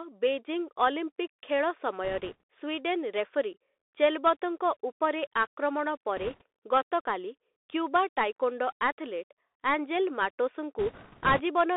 Beijing Olympic ଖେଳ ସମୟରେ Sweden referee ଚେଲବତ୍‌ଙ୍କ ଉପରେ ଆକ୍ରମଣ ପରେ ଗତକାଲି କ୍ୟୁବା ଟାଏକ୍ୱୋଣ୍ଡୋ ଆଥଲେଟ୍ ଆଞ୍ଜେଲ ମାଟୋସ୍‌ଙ୍କୁ ଆଜୀବନ